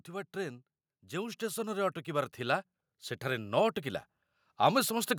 ଯାଉଥିବା ଟ୍ରେନ୍ ଯେଉଁ ଷ୍ଟେସନରେ ଅଟକିବାର ଥିଲା ସେଠାରେ ନ ଅଟକିଲା, ଆମେ ସମସ୍ତେ